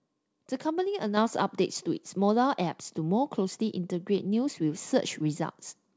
the company announced updates to its mobile app to more closely integrate news with search results